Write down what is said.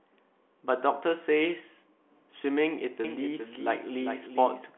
but doctors says swimming is the least likely sport to